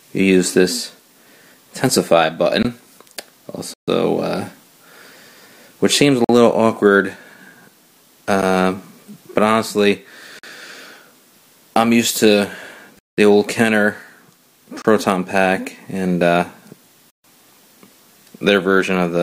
you use this intensify button, also, uh, which seems a little awkward, uh, but honestly, I'm used to the old Kenner proton pack and uh, their version of the